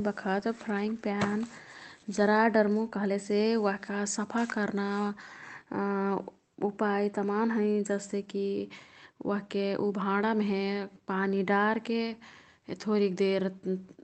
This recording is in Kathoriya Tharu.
बनाईबखत फ्राइंङ्ग प्यान जरा डर्मु कह्लेसे ओह्का सफा कर्ना उपाय तमान हैं। जस्तेकी ओह्के ऊ भाँडामेहे पानी डार्के थोरिक देर